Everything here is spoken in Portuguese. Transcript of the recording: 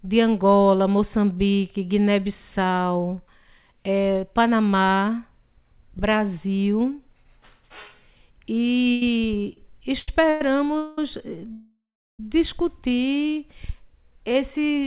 de Angola, Moçambique, Guiné-Bissau, é, Panamá, Brasil. E esperamos eh, discutir esses